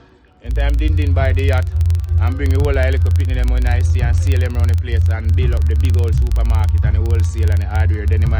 And I'm din din by the yacht and bring a whole like, little picnic them when I see and sell them around the place and build up the big old supermarket and the wholesale and the hardware. Then